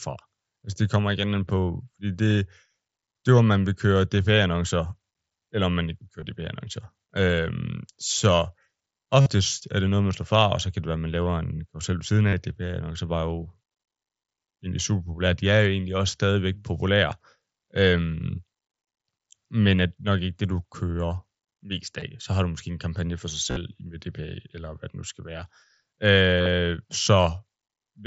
fra. Altså det kommer igen an på, fordi det, det var, om man vil køre DPA-annoncer, eller om man ikke vil køre DPA-annoncer. Øhm, så Oftest er det noget, man slår fra, og så kan det være, at man laver en karusel ved siden af. Det er nok så var jo egentlig super populært. De er jo egentlig også stadigvæk populære. Øhm, men at nok ikke det, du kører mest af. Så har du måske en kampagne for sig selv med DPA, eller hvad det nu skal være. Øh, så hvis,